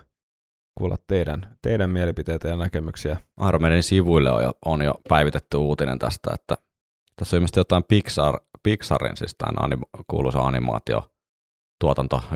kuulla teidän, teidän mielipiteitä ja näkemyksiä. Armeiden sivuille on jo, on jo päivitetty uutinen tästä, että tässä on ilmeisesti jotain Pixar, Pixarin, siis tämän anim, kuuluisa animaatio tuotantoyhtiön